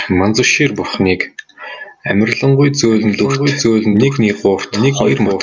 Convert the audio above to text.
Манзушир бурхныг "амарлингуй зөөлөн дүрт, нэг нигуурт, хоёрт мутарт"